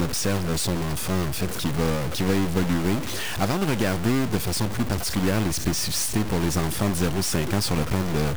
observe son enfant en fait qui va qui va évoluer. Avant de regarder de façon plus particulière les spécificités pour les enfants de 0-5 ans sur le plan de